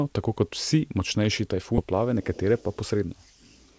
tako kot vse močnejši tajfuni, poplave, nekatere pa posredno.